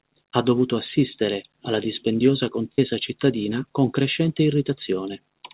ha dovuto assistere alla dispendiosa contesa cittadina con crescente irritazione.